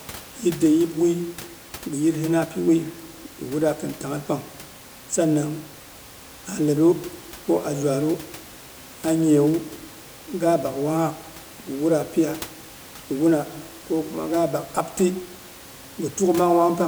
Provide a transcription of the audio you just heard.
yit de yip wui, ghi yirhina piwui, ghi wutda khin tanghal pang. Sanang a leru ko azhuaru, anyiyewu, ga bak wangnyaak gɨ wura piya gɨ wuna, ko kuma ga bak apti gɨ tukya mang wangpang